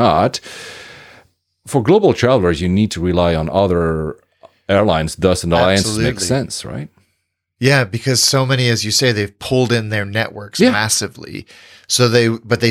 not, for global travelers, you need to rely on other airlines. Thus, an alliance makes sense, right? Yeah, because so many, as you say, they've pulled in their networks yeah. massively. So they, but they